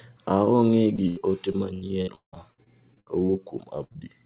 Aong'e gi ote manyien ma owuok kuom Abdi.